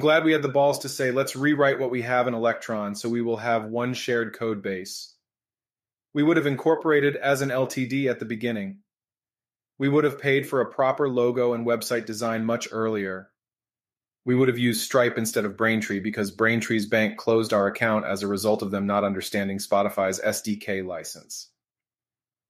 glad we had the balls to say, let's rewrite what we have in Electron so we will have one shared codebase we would have incorporated as an LTD at the beginning. We would have paid for a proper logo and website design much earlier. We would have used Stripe instead of Braintree because Braintree's bank closed our account as a result of them not understanding Spotify's SDK license.